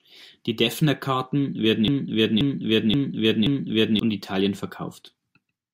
Die Defner-Karten werden und Italien verkauft.